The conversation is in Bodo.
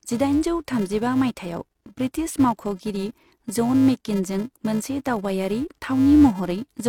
जिदाइनजौ थामजिबा माइथायाव ब्रिटिश मावख'गिरि जन मेकिननजों मोनसे दावबायारि थावनि महरै